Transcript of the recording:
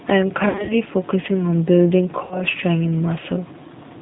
I am currently focusing on building core strength and muscle